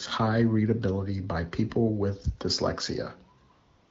high readability by people with dyslexia.